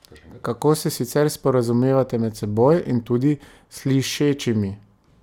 Kako se sicer sporazumevate med seboj in tudi s slišečimi?